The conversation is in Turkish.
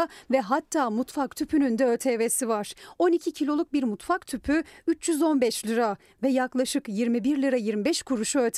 ve hatta mutfak tüpünün de ÖTV'si var. 12 kiloluk bir mutfak tüpü 315 lira ve yaklaşık 21 lira 25 kuruşu